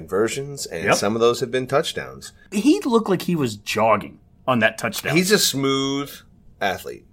conversions, and yep. some of those have been touchdowns. He looked like he was jogging on that touchdown. He's a smooth athlete.